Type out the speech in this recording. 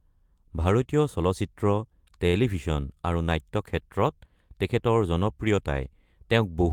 ভাৰতীয় চলচিত্ৰ, টেলিভিছন আৰু নাট্যক্ষেত্ৰত তেখেতৰ জনপ্ৰিয়তাই তেওঁক